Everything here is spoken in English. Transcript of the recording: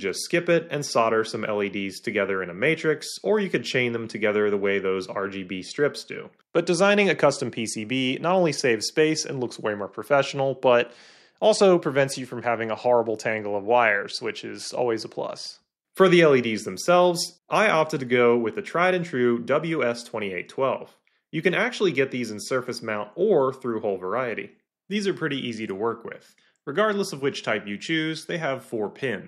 just skip it and solder some LEDs together in a matrix, or you could chain them together the way those RGB strips do. But designing a custom PCB not only saves space and looks way more professional, but also prevents you from having a horrible tangle of wires, which is always a plus. For the LEDs themselves, I opted to go with the tried and true WS2812. You can actually get these in surface mount or through hole variety. These are pretty easy to work with. Regardless of which type you choose, they have four pins,